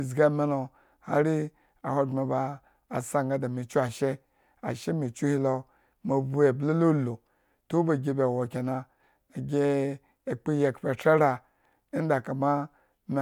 zgi amii lo hari ahogbren basa nga da kyuashe, asheme kyu he lo mo vbu eble lo uluu. Tu ba gi be wo kena agi e kpo iyi ekhpetrera, emba kama me